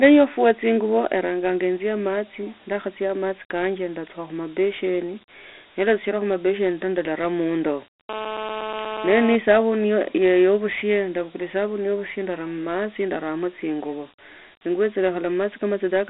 Nenya khufua chingubo eranga njia machi ndakhachia machi kanje ndachukha mubaseni nera sile mubasheni ta ndara mmandoo nemba ne esabuni ya obusie, ndabukula esabuni ya obusie ndara nemachi ndaramo chingubi chinguho chino khandi kalaba